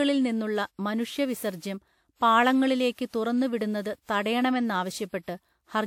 നിന്നുള്ള മനുഷ്യ വിസർജ്യം പാളങ്ങളിലേക്കു തുറന്നു വിടുന്നതു തടയണമെന്നാവശ്യപ്പെട്ടു